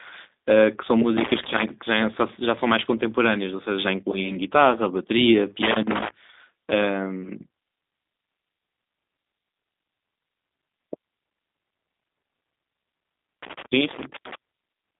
Eh, que são músicas que, já, que já, já são mais contemporâneas, ou seja, já incluem guitarra, bateria, piano. ahm, sim, sim.